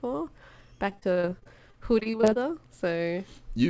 for. Back to hoodie weather, so You